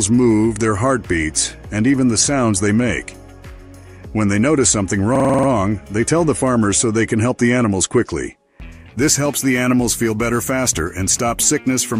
move, their heartbeats, and even the sounds they make. When they notice something wrong, they tell the farmers so they can help the animals quickly. This helps the animals feel better faster and stops sickness from